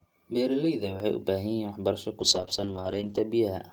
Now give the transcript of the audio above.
Beeralayda waxay u baahan yihiin waxbarasho ku saabsan maaraynta biyaha.